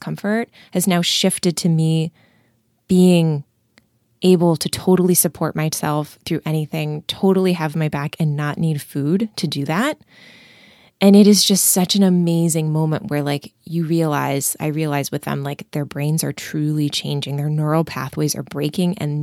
discomfort has now shifted to me being able to totally support myself through anything, totally have my back, and not need food to do that. And it is just such an amazing moment where, like, you realize, I realize with them, like, their brains are truly changing, their neural pathways are breaking, and